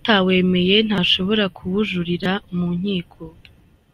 utawemeye ntashobora kuwujuririra mu nkiko.